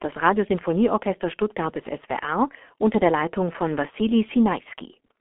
das Radiosinfonieorchester Stuttgart des SWR unter der Leitung von Wassili Sinaiski.